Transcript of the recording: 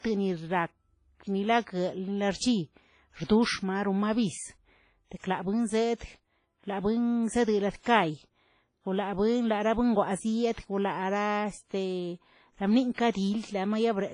zkanak bekwꞌnaꞌ naꞌ llit naꞌ ̱x̱ox̱amaꞌ porque talee este talemacheromaryo mankoladalen talexchiniomatamien yarak